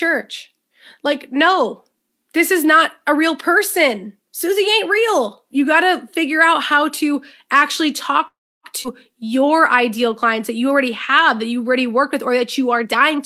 church. Like, no, this is not a real person. Susie ain't real. You got to figure out how to actually talk to your ideal clients that you already have, that you already work with, or that you are dying